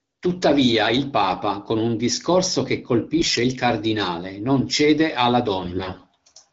Tuttavia il papa con un discorso che colpisce il cardinale, non cede alla donna.